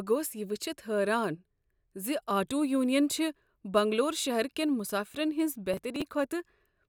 گوس یہ وٕچھتھ حیران ز آٹو یونینہٕ چھےٚ بنگلورو شہرٕ کین مسافرن ہنٛز بہتری کھۄتہٕ